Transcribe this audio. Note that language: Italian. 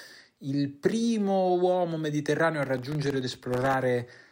Il primo uomo mediterraneo a raggiungere ed esplorare